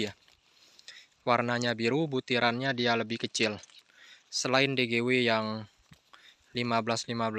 ya warnanya biru butirannya dia lebih kecil selain DGW yang 15 15